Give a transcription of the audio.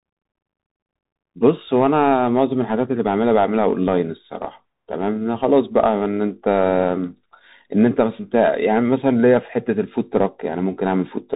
بص هو انا معظم الحاجات اللي بعملها بعملها اونلاين الصراحه تمام أنا خلاص بقى ان انت ان انت مثلا تع- يعني مثلا ليا في حته الفود تراك يعني ممكن اعمل فود